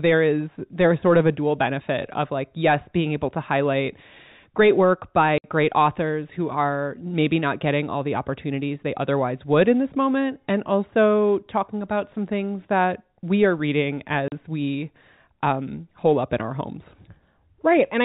there is there is sort of a dual benefit of like yes, being able to highlight great work by great authors who are maybe not getting all the opportunities they otherwise would in this moment and also talking about some things that we are reading as we um, hole up in our homes. Right. And